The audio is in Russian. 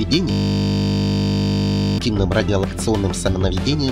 наведение активным радиолокационным самонаведением